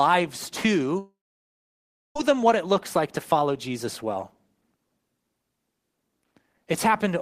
lives to, them what it looks like to follow Jesus well. It's happened